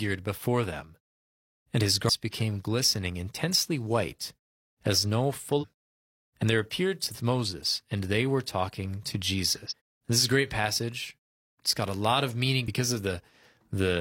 before them. And his garments became glistening, intensely white, as no fuller And there appeared to with Moses, and they were talking to Jesus. This is a great passage. It's got a lot of meaning because of the the